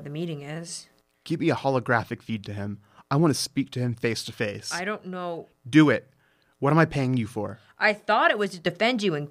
the meeting is. Give me a holographic feed to him. I want to speak to him face to face. I don't know. Do it. What am I paying you for? I thought it was to defend you in